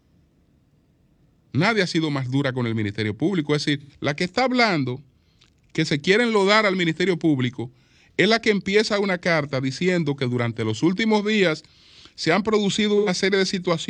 Nadie ha sido más dura con el Ministerio Público. Es decir, la que está hablando que se quieren enlodar al Ministerio Público es la que empieza una carta diciendo que durante los últimos días se han producido una serie de situaciones